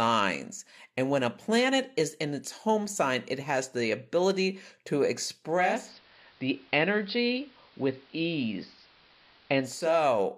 signs. And when a planet is in its home sign, it has the ability to express the energy with ease. And so